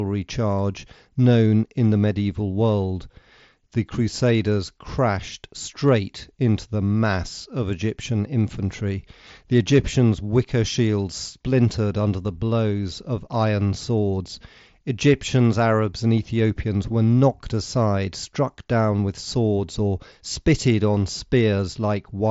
charge known in the medieval world. The Crusaders crashed straight into the mass of Egyptian infantry. The Egyptians' wicker shields splintered under the blows of iron swords. Egyptians, Arabs, and Ethiopians were knocked aside, struck down with swords, or spitted on spears like